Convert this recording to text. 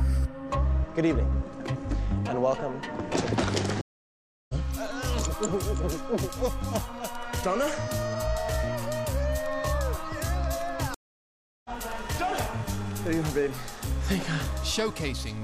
Good evening, and welcome to Donna? Donna? Donna! There you are, baby. Thank God. Showcasing